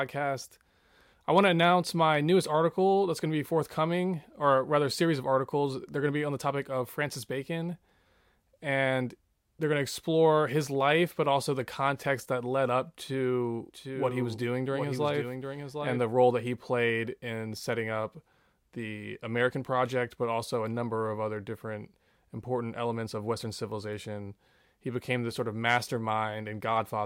Podcast. I want to announce my newest article that's going to be forthcoming, or rather, a series of articles. They're going to be on the topic of Francis Bacon, and they're going to explore his life, but also the context that led up to what he was doing during his life and the role that he played in setting up the American Project, but also a number of other different important elements of Western civilization he became the sort of mastermind and godfather